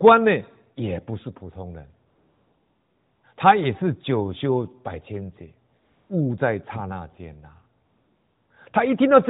官呢，也不是普通人，他也是九修百千劫，悟在刹那间呐。他一听到这